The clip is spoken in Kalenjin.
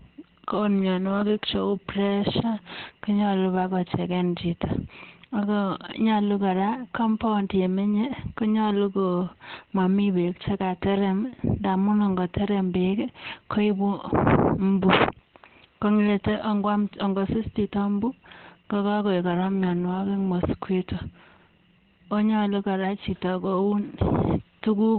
ako nyaluu kora kouun chito tuguk